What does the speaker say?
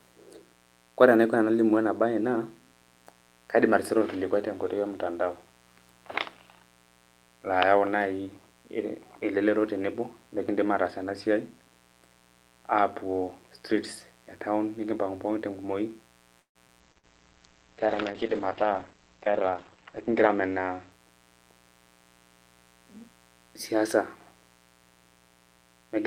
Kore enaiko enalimu enabae naa, kaidim atisira orkilikwai tenkoitoi omtandao. Layau nai elelero tenebo, likidim ataas enasiai, apuo streets etaon, nikimpang'u pookin tenkumoyu, keeta nai kiidim ataa keeta, ekigira amenaa siasa megira